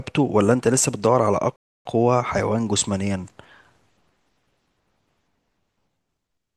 ولا انت لسه بتدور على اقوى حيوان جسمانيا